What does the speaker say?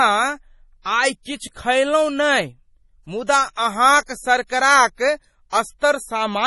अहाँ आइ किछु खयलहुँ नहि मुदा अहाँक शर्करा क स्तर सामान्य